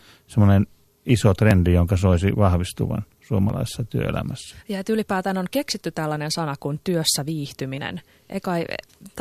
semmoinen iso trendi, jonka soisi vahvistuvan suomalaisessa työelämässä. Ja että ylipäätään on keksitty tällainen sana kuin työssä viihtyminen. Eikai,